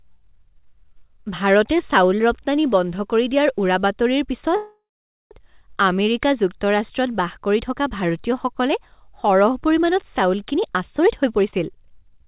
ভাৰতে চাউল ৰপ্তানি বন্ধ কৰি দিয়াৰ উৰাবাতৰিৰ পিছত আমেৰিকা যুক্তৰাষ্ট্ৰত বাস কৰি থকা ভাৰতীয়সকলে সৰহ পৰিমাণত চাউল কিনি আচৰিত হৈ পৰিছিল।